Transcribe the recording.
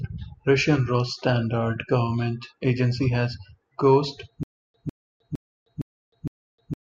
Russian Rosstandart government agency has "gost